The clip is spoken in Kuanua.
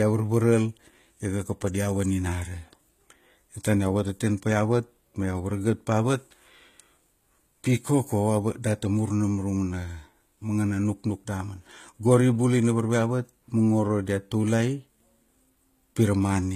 varvaral iakaka pa dia vaninara tana iau vateten paiavat ma iau varagat pavat pi koko ava data mur nam ra umana mangana nuknuk damana. Gori bula ina varve avet mongoro dia taulai pira mani,